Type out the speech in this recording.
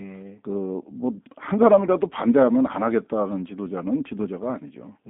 예. 그뭐 한 사람이라도 반대하면 안 하겠다는 지도자는 지도자가 아니죠.